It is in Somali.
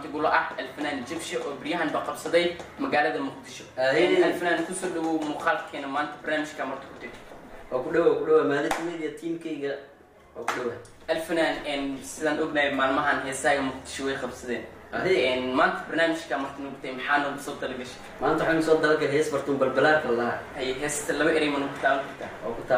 martigulo ah alfanaan jibshe oo beryahan ba qabsaday magaalada muqdisho alfanaan kusoo dhawow muuqaalkeena maanta barnaamijka marti ku teg oo ku dhawa ku dhawa maadis media tiamkayga oo ku dhawa alfanaan sidaan ognahay maalmahan heesaaga muqdisho way qabsadeen maanta barnaamijka marti nugutay maxaa noogu soo dalagashay maanta waxaa nugusoo dalagal hees bartuun balbalaarka laa haye heesta laba erey ma nagu taaban kartaa oo ku